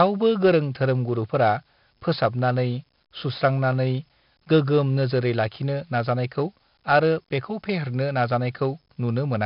रावबो गोरों धोरोमगुरुफोरा फोसाबनानै सुस्रांनानै गोगोम नाजोर लाखिनो नाजानायखौ आरो बेखौ फेहेरनो नाजानायखौ नुनो